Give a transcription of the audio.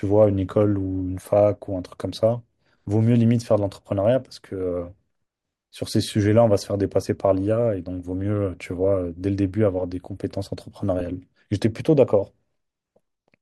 vois, une école ou une fac ou un truc comme ça, vaut mieux limite faire de l'entrepreneuriat parce que euh, sur ces sujets-là, on va se faire dépasser par l'IA et donc vaut mieux, tu vois, euh, dès le début avoir des compétences entrepreneuriales. J'étais plutôt d'accord.